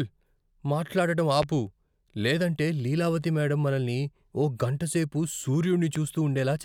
మాట్లాడటం ఆపు, లేదంటే లీలావతి మేడమ్ మనల్ని ఓ గంట సేపు సూర్యుడిని చూస్తూ ఉండేలా